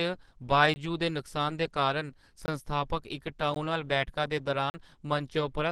बायजू दे नुकसान दे कारण संस्थापक इक टाउनहाल बैठका दे दुरान मंचै उप्पर